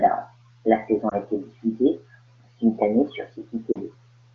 la saison a été diffusée en simultané sur Citytv.